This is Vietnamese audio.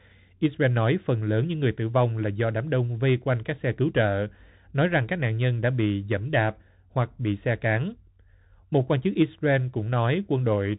Israel nói phần lớn những người tử vong là do đám đông vây quanh các xe cứu trợ, nói rằng các nạn nhân đã bị dẫm đạp hoặc bị xe cán. Một quan chức Israel cũng nói quân đội